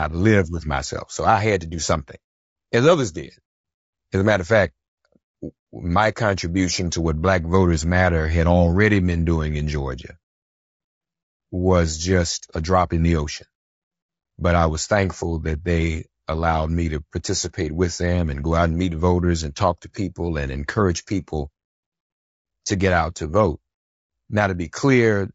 not live with myself. So I had to do something, as others did. As a matter of fact, my contribution to what Black Voters Matter had already been doing in Georgia was just a drop in the ocean. But I was thankful that they allowed me to participate with them and go out and meet voters and talk to people and encourage people to get out to vote. Now, to be clear,